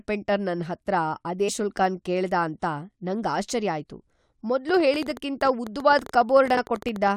Carpenter ನನ್ ಹತ್ರ ಅದೇ ಶುಲ್ಕನ್ ಕೇಳ್ದ ಅಂತ ನಂಗ್ ಆಶ್ಚರ್ಯ ಆಯ್ತು. ಮೊದ್ಲು ಹೇಳಿದ್ದಕ್ಕಿಂತ ಉದ್ದವಾದ್ ಕಬೋರ್ಡ್ ಕೊಟ್ಟಿದ್ದ.